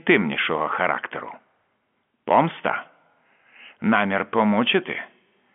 інтимнішого характеру. Помста, намір помучити,